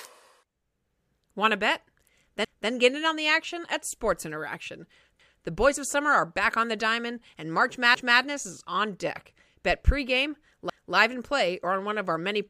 Want to bet? Then get in on the action at Sports Interaction. The boys of summer are back on the diamond, and March Madness is on deck. Bet pregame, live and play, or on one of our many